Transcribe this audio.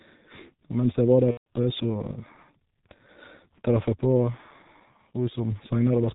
Og mens jeg var der oppe, så traff jeg på hun som seinere vart